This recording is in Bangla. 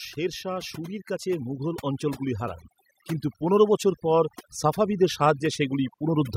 শের শাহ সূরির কাছে মুঘল অঞ্চলগুলি হারান। কিন্তু পনেরো বছর পর সাফাভিদের সাহায্যে সেগুলি পুনরুদ্ধার